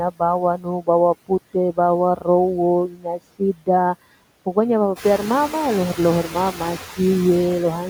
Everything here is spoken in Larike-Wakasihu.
bawa puteh bawa rowo, ina sida pokonya bapa pira mama pea'e mama siu'e